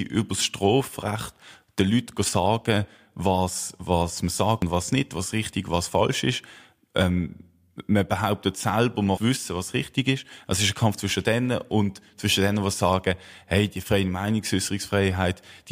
über das Strafrecht den Leuten sagen, was, was man sagen und was nicht, was richtig, was falsch ist. Ähm, man behauptet selber moralisch zu wissen, was richtig ist. Also es ist ein Kampf zwischen denen und zwischen denen, die sagen, hey, die freie Meinungsäußerungsfreiheit,